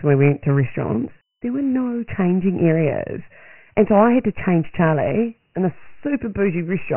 when we went to restaurants, there were no changing areas, and so I had to change Charlie in a super bougie restaurant